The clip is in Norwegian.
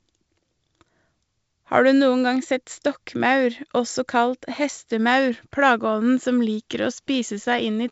Har du noen gang sett stokkmaur, også kalt hestemaur, plageånden som liker å spise seg inn i